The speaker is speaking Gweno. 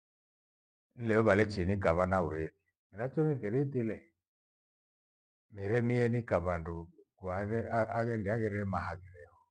Nileo valechinika vana urithi, miracho ukheri tile merimie nika vandu kwaaghe agende mahaghireo.